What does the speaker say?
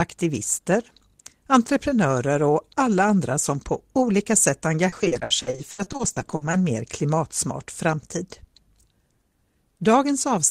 aktivister, entreprenörer och alla andra som på olika sätt engagerar sig för att åstadkomma en mer klimatsmart framtid. Dagens avsnitt